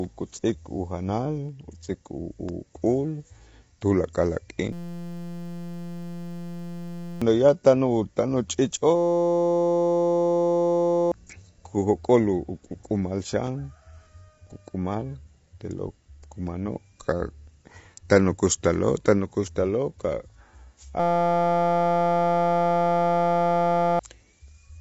kutz'ik ujanal, kutz'ik uk'ul tulakal a k'inej, cuando ya tan u tan uchichoo' kujok'ol u- ukumal xan, ukumal te'lo' kumanoo' ka' tan ukuxtaloo', tan ukuxtaloo' ka'